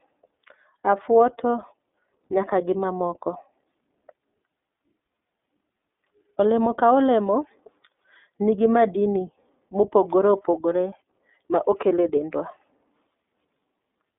afuoto nyaka gimamoko. Olemo ka olemo, nigi madini mopogore opogore ma okele e dendwa.